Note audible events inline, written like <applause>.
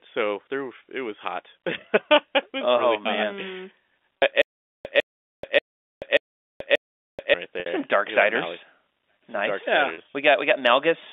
so there it was hot. <laughs> it was oh really man, hot. Uh, right there. Some dark ciders nice. Yeah. We got we got Malgus.